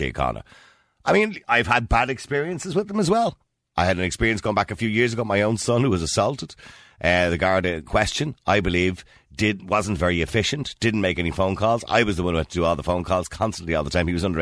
Síochána. I mean, I've had bad experiences with them as well. I had an experience going back a few years ago. My own son, who was assaulted, uh, the guard in question, I believe, did wasn't very efficient. Didn't make any phone calls. I was the one who had to do all the phone calls constantly, all the time. He was under